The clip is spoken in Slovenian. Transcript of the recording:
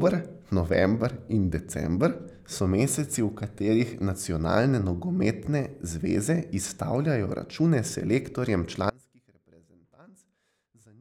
november in december so meseci, v katerih nacionalne nogometne zveze izstavljajo račune selektorjem članskih